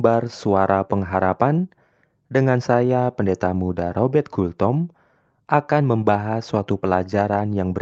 suara pengharapan dengan saya pendeta muda Robert Gultom akan membahas suatu pelajaran yang